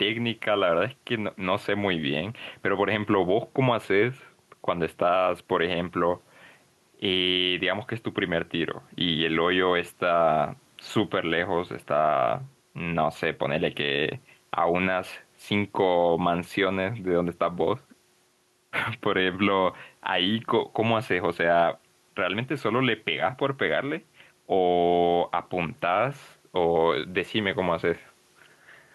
técnica, la verdad es que no, no sé muy bien, pero por ejemplo, vos cómo haces cuando estás, por ejemplo, y digamos que es tu primer tiro y el hoyo está súper lejos, está, no sé, ponele que a unas cinco mansiones de donde estás vos. Por ejemplo, ahí, co- ¿cómo haces? O sea, ¿realmente solo le pegas por pegarle? ¿O apuntás? ¿O decime cómo haces?